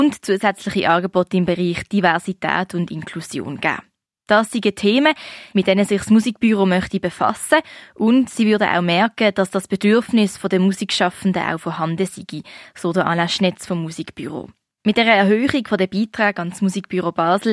und zusätzliche Angebote im Bereich Diversität und Inklusion geben. Das sind Themen, mit denen sich das Musikbüro möchte befassen und sie würden auch merken, dass das Bedürfnis der Musikschaffenden auch vorhanden sei, so der Alain Schnetz vom Musikbüro. Mit der Erhöhung der Beiträge ans Musikbüro Basel